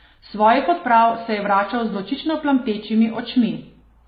S svojih odprav se je vračal z vročično plamtečimi očmi.